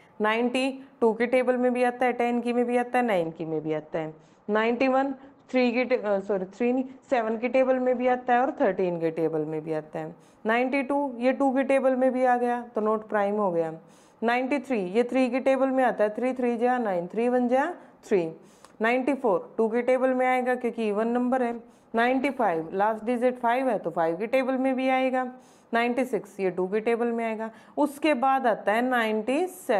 ninety two के table में भी आता है टेन की में भी आता है नाइन की में भी आता है नाइन्टी वन थ्री के सॉरी थ्री नहीं सेवन के टेबल में भी आता है और थर्टीन के टेबल में भी आता है नाइन्टी टू ये टू के टेबल में भी आ गया तो नोट प्राइम हो गया नाइन्टी थ्री ये थ्री के टेबल में आता है थ्री थ्री जहाँ नाइन थ्री वन जा थ्री नाइन्टी फोर टू के टेबल में आएगा क्योंकि इवन नंबर है ninety five last digit five है तो फाइव के टेबल में भी आएगा नाइन्टी सिक्स ये टू के टेबल में आएगा उसके बाद आता है नाइन्टी सेवन